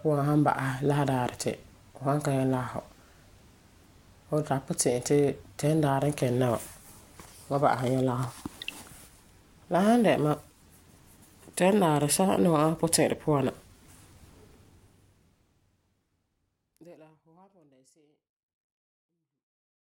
san ba'asɛ Lasedaarɛ ti fu ka nyɛ lagefɔ, fu tari puti'irɛ ti Tɛnidaarɛ n kini na wa fu wan ba'asum nyɛ lagefɔ. La san dɛna mam, Tɛnidaarɛ sɛla n ni wa'am mam puti'irɛ puan na de la, fu san pugum dɛna se'em n lui